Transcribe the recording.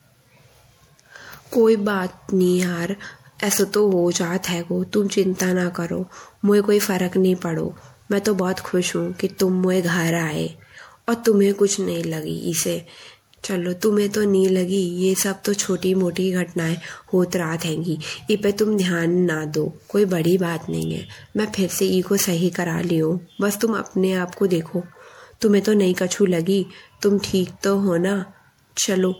कोई बात नी यार ऐसो तो हो जात हेगो। तुम चिंता ना करो मोये कोई फरक नई पडो। मैं तो भोत खुश हूँ कि तुम मोये घर आए। और तुम्हे कुछ नई लगी इसे। चलो तुम्हे तो नई लगी ये सब तो छोटी मोटी घटनाएँ होत रहत हेंगी। एपे तुम ध्यान न दो को बड़ी बात नई है। मैं फिर से एको सही कर लिहु बस तुम अपने आप को देखो। तुमे तो नई कछु लगी। तुम ठीक तो हो न। चलो